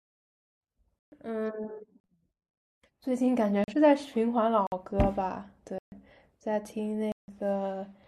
嗯，最近感觉是在循环老歌吧？对，在听那个